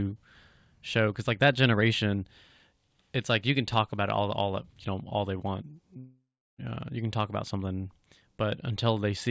show cuz like that generation it's like you can talk about all all you know all they want. Uh, you can talk about something, but until they